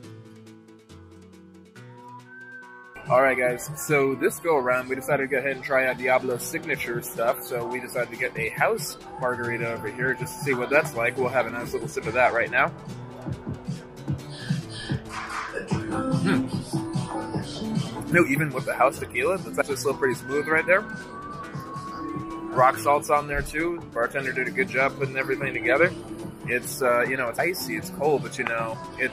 Alright guys, so this go around we decided to go ahead and try out Diablo's signature stuff, so we decided to get a house margarita over here just to see what that's like. We'll have a nice little sip of that right now. Hmm. No, even with the house tequila, it's actually still pretty smooth right there. Rock salt's on there too. Bartender did a good job putting everything together. It's, uh, you know, it's icy, it's cold, but you know,